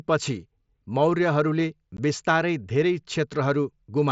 मौर्यहरूले बिस्तारै धेरै क्षेत्रहरू गुमाए।